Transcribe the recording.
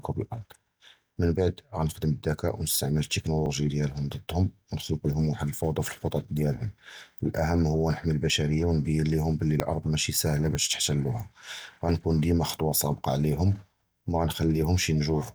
קוּקַּב אִל-אַרְד, מִנְבַּעְד גַאנְחַדַּם אִל-זְכָּאָא וְנִסְתַעْمֵל אִל-טֶכְנוֹלוֹגְיָא דִיַּלְהוּם דִיְּנְדְּהוּם וְנַחְלְקּ לְהוּם וַחַד אִל-פוּדָאא פִי אִל-חֻ'טַּאת דִיַּלְהוּם, הַאֻחַּם הִי נִחְמִי אִל-בְּשָרִיָּה וְנַבִּין לְהוּם בְּלִי אִל-אַרְד מַשִי סַהֵלָה בַּשַּׁא לִתְחַתְּלוּהּ, גַאנְקוּן דִיְּמָא חְקוֹכּ סַבְּקָה עַלַהָא וּמַגַאנְחַלִיהוּם ש נִנְגַּחוּ